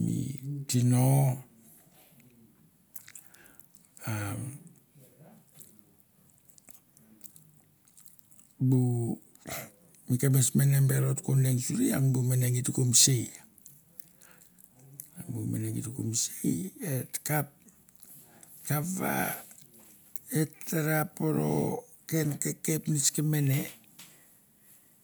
simi tino umm bu kapnets mene ber ot ko deng suri an bu mene geit ko mesei, a bu mene geit ko mesei,